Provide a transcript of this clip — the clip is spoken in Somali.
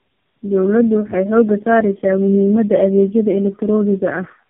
Dawladdu waxay xooga saaraysaa muhiimada adeegyada elegtarooniga ah.